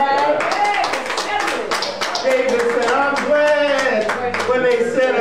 said, I'm glad when they said